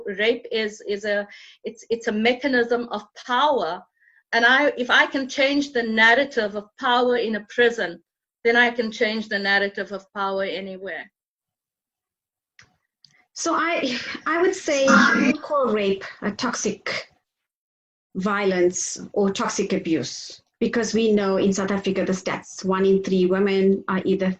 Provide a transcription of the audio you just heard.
rape is is a it's it's a mechanism of power. And I, if I can change the narrative of power in a prison, then I can change the narrative of power anywhere. So I, I would say I call rape a toxic violence or toxic abuse because we know in South Africa the stats one in three women are either